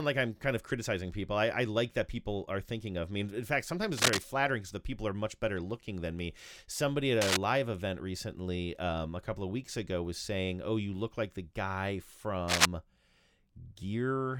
like I'm kind of criticizing people. I, I like that people are thinking of me. In fact, sometimes it's very flattering because the people are much better looking than me. Somebody at a live event recently, um, a couple of weeks ago, was saying, "Oh, you look like the guy from